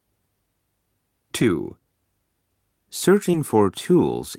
2. Searching for tools